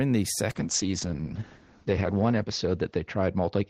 the second season, they had one episode that they tried multi